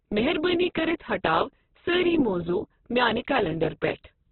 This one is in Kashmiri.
مہربٲنی کٔرِتھ ہٹاو سٲری مۄضوع میانِہ کلینڈر پیٹھہٕ ۔